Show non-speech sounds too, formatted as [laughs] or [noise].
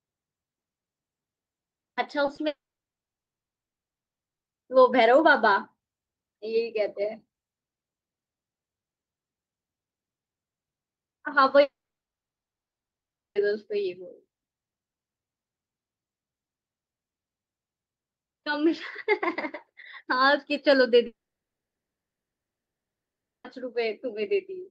अच्छा उसमें वो भैरव बाबा यही कहते हैं हाँ वही दोस्त को ये बोल कम [laughs] हाँ उसके चलो दे पांच रुपए तुम्हें देती हूँ